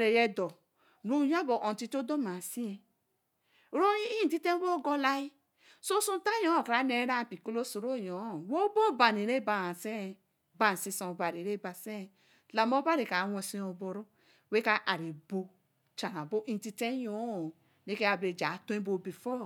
eberi-dor re-nya be on teto-ye domasi re inn ntete we ogolaa so oso ntoyu kora nee wa ba obane rebasi ba nsisibari kana obari kɔ̄ awesi-oobori we ka ɛlbo cha bebointete-oh.